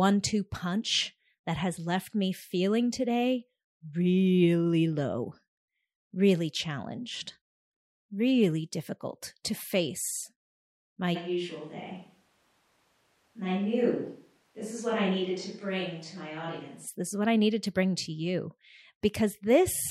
one two punch that has left me feeling today really low, really challenged, really difficult to face my usual day. And I knew this is what I needed to bring to my audience. This is what I needed to bring to you because this